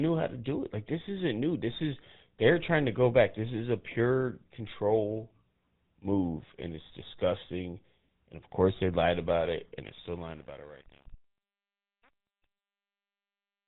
knew how to do it. Like this isn't new. This is they're trying to go back. This is a pure control move, and it's disgusting. And of course, they lied about it, and they're still lying about it right now. I'm tired of talking about my